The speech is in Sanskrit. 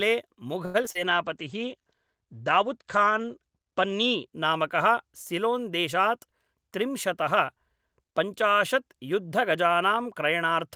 मुघलसेनापतिः दावुद् खान् पन्नी नामकः सिलोन् देशात् त्रिंशत्तः पञ्चाशत् युद्धगजानां क्रयणार्थं